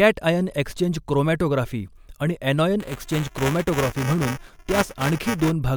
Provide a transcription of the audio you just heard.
cation exchange chromatography आणि anion exchange chromatography म्हणून त्यास आणखी दोन